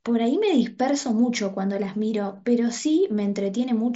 por ahí me disperso mucho cuando las miro, pero sí me entretiene mucho